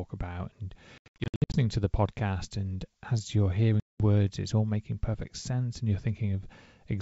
about, and you're listening to the podcast, and as you're hearing words, it's all making perfect sense, and you're thinking of